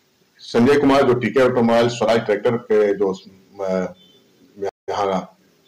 संजय कुमार जो टीके automobile Swaraj tractor के जो यहाँ